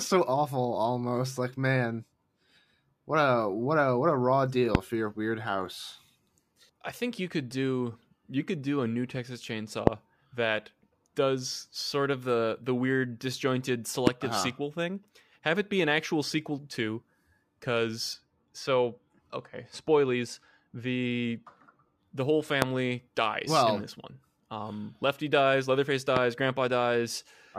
so awful almost like man what a what a what a raw deal for your weird house i think you could do you could do a new texas chainsaw that does sort of the the weird disjointed selective uh-huh. sequel thing have it be an actual sequel to because so okay spoilies the the whole family dies well, in this one um, Lefty dies, Leatherface dies, Grandpa dies,